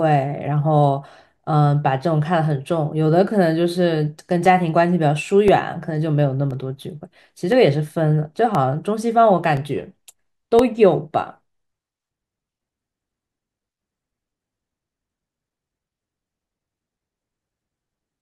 然后嗯，把这种看得很重，有的可能就是跟家庭关系比较疏远，可能就没有那么多聚会。其实这个也是分的，就好像中西方我感觉都有吧，